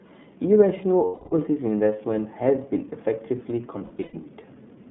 irrational overseas investment has been effectively contained